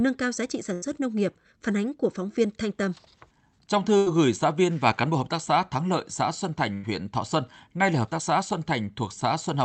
nâng cao giá trị sản xuất nông nghiệp, phản ánh của phóng viên Thanh Tâm. Trong thư gửi xã viên và cán bộ hợp tác xã Thắng Lợi, xã Xuân Thành, huyện Thọ Xuân, nay là hợp tác xã Xuân Thành thuộc xã Xuân Hồng,